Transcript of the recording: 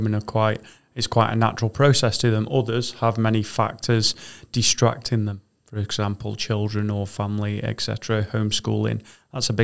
and are quite it's quite a natural process to them. Others have many factors distracting them. For example, children or family, etc. Homeschooling. That's a big